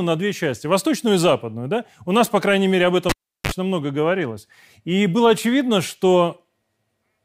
на две части, Восточную и Западную, да? У нас, по крайней мере, об этом достаточно много говорилось. И было очевидно, что